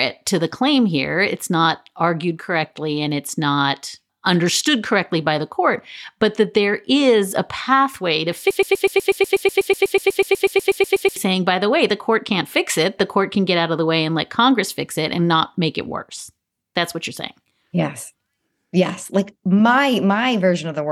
to the claim here. It's not argued correctly and it's not understood correctly by the court, but that there is a pathway to fixing saying, by the way, the court can't fix it. The court can get out of the way and let Congress fix it and not make it worse. That's what you're saying. Yes. Yes. Like my my version of the